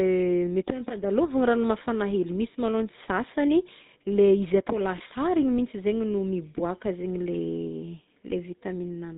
met oe ampandalovina rano mafagna hely. Misy môlôgny sasany, leh izy atô lasary igny mitsy zegny no miboaka zegny le- le vitamine